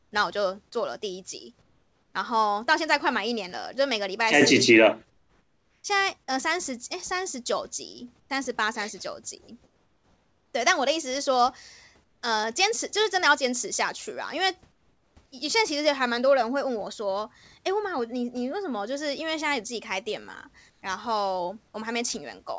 那我就做了第一集，然后到现在快满一年了，就每个礼拜开几集了。现在呃，三十，哎，三十九集，三十八，三十九集。对，但我的意思是说，呃，坚持就是真的要坚持下去啊，因为。现在其实还蛮多人会问我说：“哎，我妈，我你你为什么？就是因为现在你自己开店嘛，然后我们还没请员